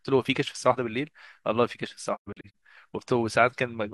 قلت له هو في كشف الساعه 1 بالليل الله في كشف الساعه 1 بالليل قلت له وساعات كان مج-